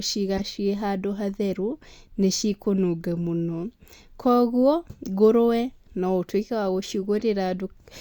ndũgũciga ciĩ handũ hatheru, nĩcikũnunga mũno. Koguo, ngũrũwe no ũtuĩke wa gũcigũrĩra